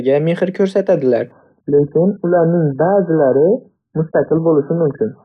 mehr ko'rsatadilar, lekin ularning ba'zilari mustaqil bo'lishi mumkin.